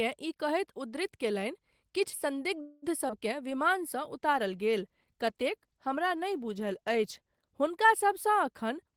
ई कहैत उद्धृत कयलनि, किछु सन्दिग्धसबकेँ विमानसँ उतारल गेल, कतेक, हमरा नहि बूझल अछि। हुनकासबसँ एखन